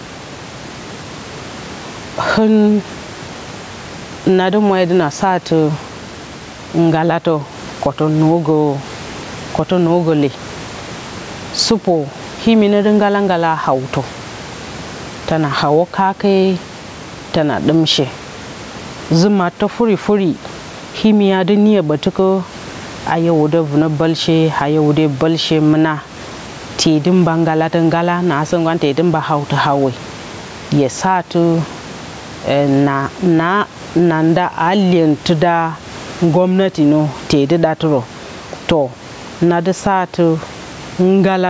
hɨn na dɨ maw tɨ nasatɨ ngalatǝ kǝtǝ kǝtǝ nǝgǝ le sɨpǝ imi nǝ dɨ ngala ngalaa hautǝ tɨna hauwǝ kake tɨna ɗim shee ji mattǝ furifuri imi adɨ niyǝ ɓǝti a hye wudo vɨnǝ bǝlshe a hye bǝlshe mɨna tee dɨ mba ngala tǝ ngala nasǝ mba hautǝ hawi hye sa atɨ na lyentɨta gwamnati nǝ tee dɨ ɗatɨro too nadɨ satɨ ngalatǝ